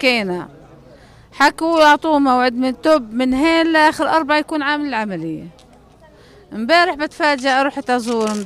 احكينا حكوا يعطوه موعد من توب من هين لاخر اربعه يكون عامل العمليه امبارح بتفاجئ رحت ازور